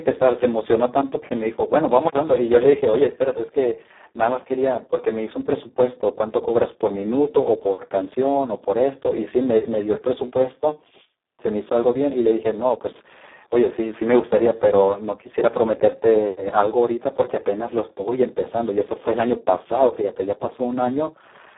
empezar, se emocionó tanto que me dijo, bueno, vamos dando. Y yo le dije, oye, espérate, es que nada más quería, porque me hizo un presupuesto, cuánto cobras por minuto o por canción o por esto, y sí, me, me dio el presupuesto. se me hizo algo bien y le dije, no, pues, oye, sí, sí me gustaría, pero no quisiera prometerte algo ahorita porque apenas lo estoy empezando y eso fue el año pasado, fíjate, ya pasó un año